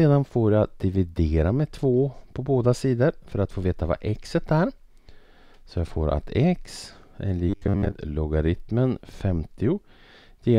Sedan får jag dividera med 2 på båda sidor för att få veta vad x är. Så jag får att x är lika med logaritmen 50